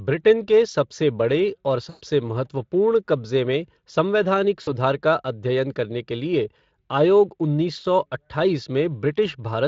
Britain के सबसे बड़े और सबसे महत्वपूर्ण कब्ज़े में संवैधानिक सुधार का अध्ययन करने के लिए आयोग उन्नीस सौ अट्ठाईस में ब्रिटिश भारत